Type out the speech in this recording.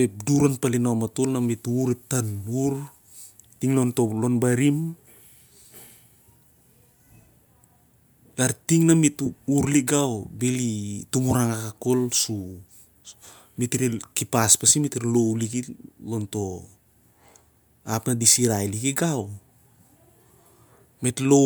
ep dur ting lon to lon barim, iartim na me't wuvur lik gau bhel i tumarang laulau hol gau. Me't rereh kipar liki ap me't lon liki onep hap na di sirau liki gau